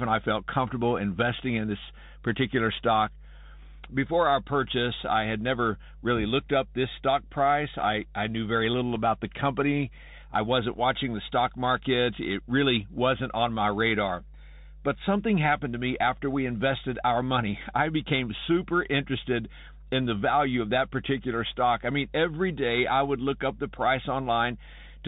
and I felt comfortable investing in this particular stock before our purchase, I had never really looked up this stock price. I, I knew very little about the company. I wasn't watching the stock market. It really wasn't on my radar. But something happened to me after we invested our money. I became super interested in the value of that particular stock. I mean, every day I would look up the price online